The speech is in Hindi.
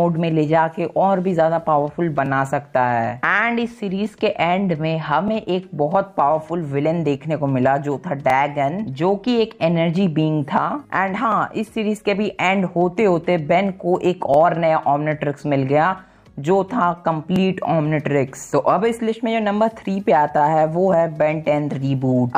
मोड में ले जाके और भी ज़्यादा पावरफुल बना सकता है एंड इस सीरीज के एंड में हमें एक बहुत पावरफुल विलेन देखने को मिला जो था डैगन जो कि एक एनर्जी बींग था एंड हाँ इस सीरीज के भी एंड होते होते बेन को एक और नया ऑमनेट्रिक्स मिल गया जो था कंप्लीट ऑमनेट्रिक्स तो अब इस लिस्ट में जो नंबर थ्री पे आता है वो है बेन टेन रिबूट